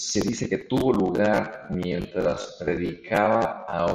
se dice que tuvo lugar mientras predicaba a